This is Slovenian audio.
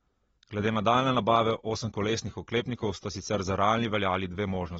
Glede nadaljnje nabave osemkolesnih oklepnikov sta sicer za realni veljali dve